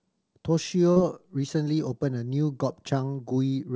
Toshio recently opened a new Gobchang Gui